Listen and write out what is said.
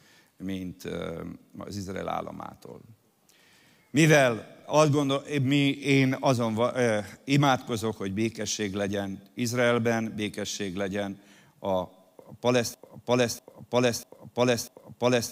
mint az Izrael államától. Mivel azt gondol, mi, én azon ö, imádkozok, hogy békesség legyen Izraelben, békesség legyen a palesztin